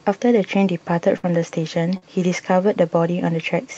after the train departed from the station he discovered the body on the tracks